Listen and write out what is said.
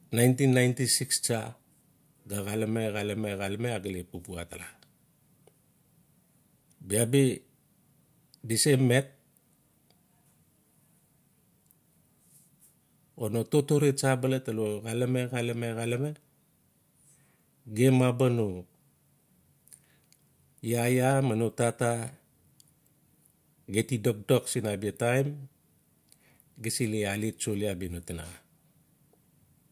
nineteen ninety six tsa. Ga xalame-xalame gale papua atala. Biabi di se met o no totore tsa ta lo xalame-xalame-xalame. Gem maba no iaia ma no tata ga ti dokdok siin taim. ge se alet tsoli abia no tinaxa.